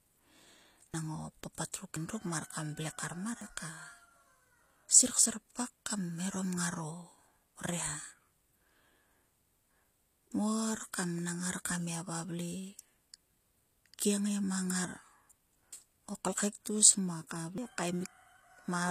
Nang o papat ruk endruk mar kam vle kar mar he ka sir serpak kam eharom ngaro reha. Muor kam gia mnang ngar kam gia vavle kiengei mang ngar. O kolkhek tgus muaka kaemik